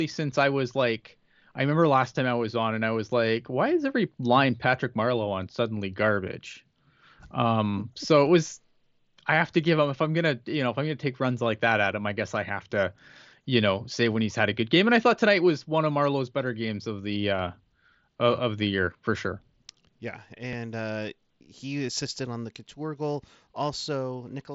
since I was like, I remember last time I was on, and I was like, why is every line Patrick Marleau on suddenly garbage? Um, so it was I have to give him if I'm gonna you know if I'm gonna take runs like that at him, I guess I have to you know say when he's had a good game. And I thought tonight was one of Marleau's better games of the uh, of the year for sure. Yeah, and uh, he assisted on the Couture goal. Also, Nikolai